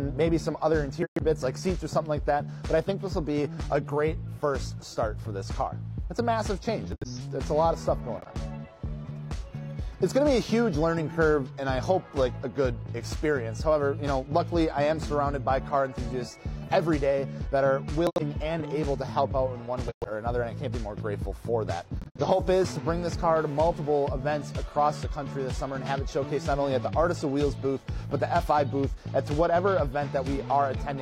and maybe some other interior bits like seats or something like that, but I think this will be a great first start for this car. It's a massive change. It's, it's a lot of stuff going on. It's gonna be a huge learning curve and I hope like a good experience. However, you know, luckily I am surrounded by car enthusiasts every day that are willing and able to help out in one way or another and I can't be more grateful for that. The hope is to bring this car to multiple events across the country this summer and have it showcased not only at the Artists of Wheels booth, but the FI booth at to whatever event that we are attending